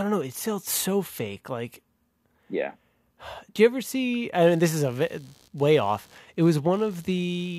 don't know. It felt so fake. Like yeah. Do you ever see? I And this is a way off. It was one of the